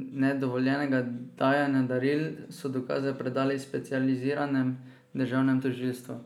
nedovoljenega dajanja daril, so dokaze predali specializiranem državnem tožilstvu.